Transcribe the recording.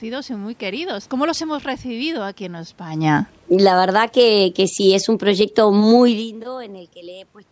y muy queridos. ¿Cómo los hemos recibido aquí en España? La verdad que, que sí, es un proyecto muy lindo en el que le he puesto